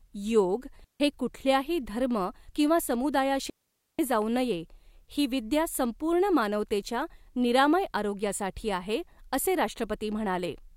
योग हे कुठल्याही धर्म किंवा समुदायाशी जाऊ नये, ही विद्या संपूर्ण मानवतेच्या निरामय आरोग्यासाठी आहे, असे राष्ट्रपती म्हणाले.